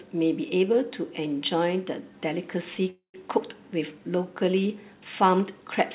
may be able to enjoy the delicacy cooked with locally farmed crabs